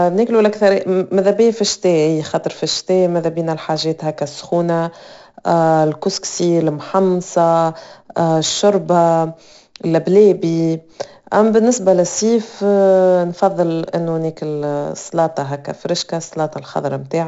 مدابيا الاكثرية فشتا خاطر فشتا مادابينا حاجات هكا سخونة الكسكسي المحمصة الشربة اللبلابي اما بالنسبة للصيف نفضل انو ناكل سلاطة هكا فرشك سلاطة الخضرة متاعنا